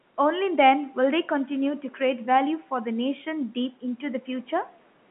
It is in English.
only then will they continue to create value for the nation deep into the future